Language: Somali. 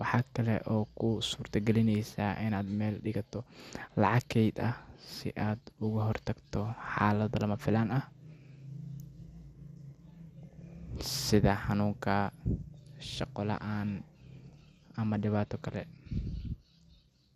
Waxaa kale oo ay kuu suurtagelinaysaa inaad meel dhigato lacag kayd ah si aad uga hortagto xaalado lama filaan ah sida xanuun, shaqo la’aan ama dhibaato kale.